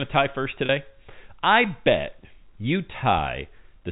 to tie first today? I bet you tie the